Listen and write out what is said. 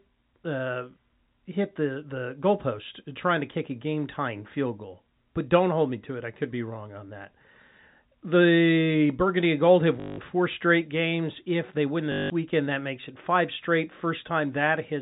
uh, hit the the goalpost trying to kick a game tying field goal. But don't hold me to it. I could be wrong on that. The Burgundy and Gold have four straight games. If they win this weekend, that makes it five straight. First time that has